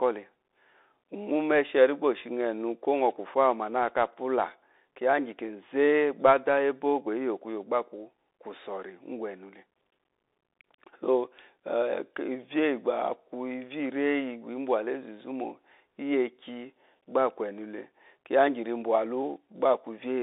le. Úmɛ́shɛrí gbá ó shi ŋɔ ɛnu, kwó ŋɔ kwu fá wu mà nâ káa púlá. kyiya íŋgyì kènzéé gbá ádá é bó gbà ě yò kwuyò gba a kwu kwusɔ̀rì úŋgwù ɛ̀nu le. So ki yi ivyé íyì gba íyì gba ǐ mbwà la ènzù nzú mó. Íyekyi, gbá a kwu ɛ̀nu le. Kyiya íŋgyì ri mbwàlú gbá a kwu ivyé